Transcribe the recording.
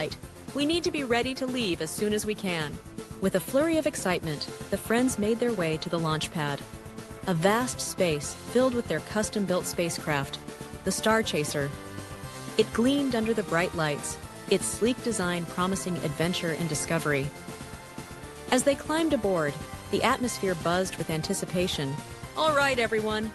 We need to be ready to leave as soon as we can. With a flurry of excitement, the friends made their way to the launch pad. A vast space filled with their custom built spacecraft, the Star Chaser, it gleamed under the bright lights, its sleek design promising adventure and discovery. As they climbed aboard, the atmosphere buzzed with anticipation. All right, everyone,